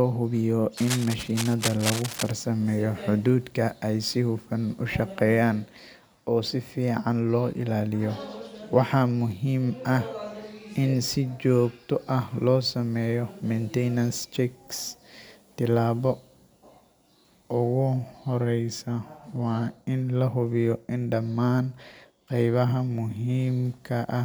loo hubiyo in mashiinnada lagu farsameeyo hadhuudhka ay si hufan u shaqeeyaan oo si fiican loo ilaaliyo, waxaa muhiim ah in si joogto ah loo sameeyo maintenance checks. Tallaabada ugu horreysa waa in la hubiyo in dhammaan qaybaha muhiimka ah